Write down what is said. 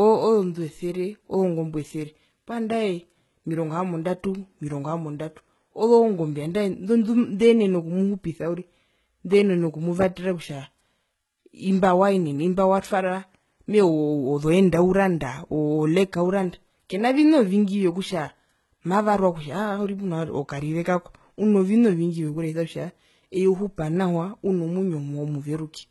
ozondu esere poo zongombo esere poo andae omirongo hambondatu ozongombe andae indo ndenena okumuhupisa uri ndenena okuvatera kutja imba waenene imba watwara mehee ozoenda uranda oleka uranda kena vina ovingi vyokutja mavarwa aa aa uri puno vandu karive kako uno vina ovingi vyokuyarisa kutja eye uhupa nawa unomwinyo omuveruke